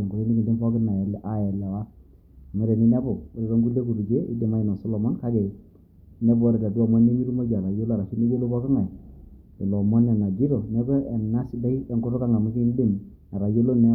tenkoitoi nikiidim pookin aielewa. Amu ore eninepu ore tonkulie kutukie kidim ainasu lomon kake enepu ajo ore laduo omon nimitumoki atayiolo ashu neyiolou pooking'ae lelo omon enaijito neeku ena siadi enkutuk ang' amu iidim atayiolo naa